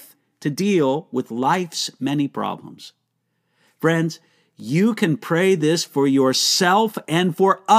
to deal with life's many problems. Friends, you can pray this for yourself and for